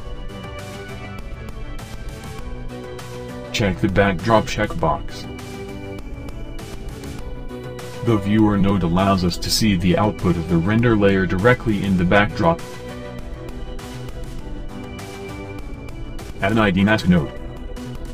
Check the backdrop checkbox. The viewer node allows us to see the output of the render layer directly in the backdrop. Add an ID mask node.